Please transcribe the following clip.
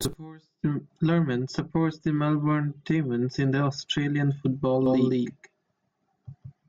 Luhrmann supports the Melbourne Demons in the Australian Football League.